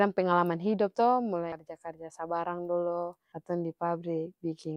pengalaman hidop to karja-karja sabarang dolo katong di pabrik biking